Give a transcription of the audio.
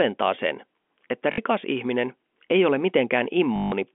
todentaa sen, että rikas ihminen ei ole mitenkään immuuni